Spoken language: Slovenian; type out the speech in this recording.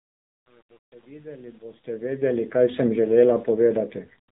Ko jo boste videli, boste vedeli, kaj sem želela povedati.